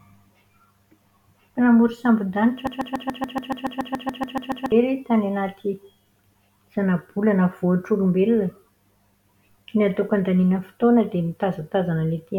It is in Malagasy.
Mpanamory sambon-danitra irery tany anaty zanabolana voatr'olombelona. Ny ataoko andaniana fotoana dia ny mitazatazana ny ety